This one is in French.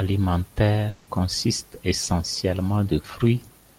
alimentaire consiste essentiellement de fruits